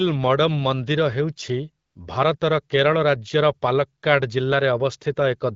ମଡମ୍ ମନ୍ଦିର ହେଉଛି ଭାରତର କେରଳ ରାଜ୍ୟର ପାଲକ୍କାଡ ଜିଲ୍ଲାରେ ଅବସ୍ଥିତ ଏକ